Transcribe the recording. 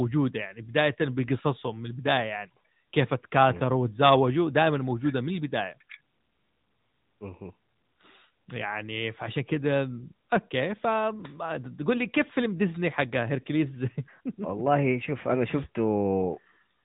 موجوده يعني بدايه بقصصهم من البدايه يعني كيف تكاثروا وتزاوجوا دائما موجوده من البدايه يعني فعشان كده اوكي ف تقول لي كيف فيلم ديزني حق هيركليز والله شوف انا شفته